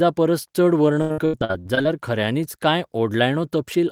परस चड वर्णन करतात जाल्यार खऱ्यांनीच कांय ओडलायणो तपशील